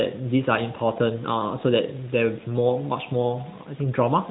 that these are important uh so that there will be more much more I think drama